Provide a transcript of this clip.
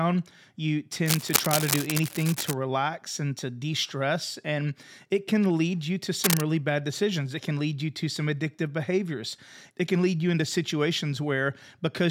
down. You tend to try to do anything to relax and to de stress. And it can lead you to some really bad decisions. It can lead you to some addictive behavior behaviors. It can lead you into situations where, because